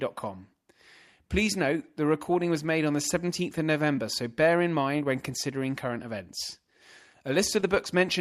Please note the recording was made on the 17th of November, so bear in mind when considering current events. A list of the books mentioned